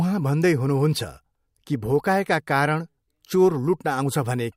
उहाँ भन्दै हुनुहुन्छ कि भोकाएका कारण चोर लुट्न आउँछ भने